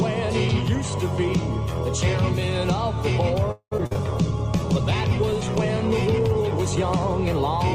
when he used to be the chairman of the board. But that was when the world was young and long